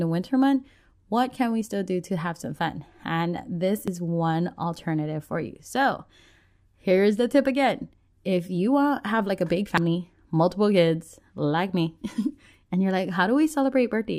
the winter month, what can we still do to have some fun? And this is one alternative for you. So here's the tip again if you have like a big family multiple kids like me and you're like how do we celebrate birthdays